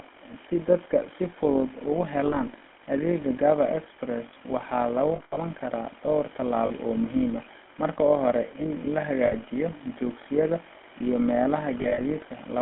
Si dadka si fudud ugu helaan adeegga Gava Express waxaa lagu qaban karaa dhowr tallaabo oo muhiim ah: Marka hore, in la hagaajiyo joogsiyada iyo meelaha gaadiidka